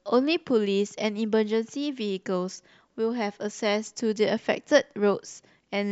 only police and emergency vehicles will have access to the affected roads and